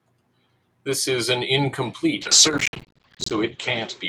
This is an incomplete assertion, so it can't be